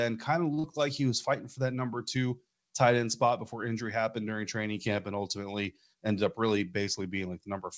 end, kind of looked like he was fighting for that number two tight end spot before injury happened during training camp and ultimately ended up really basically being like the number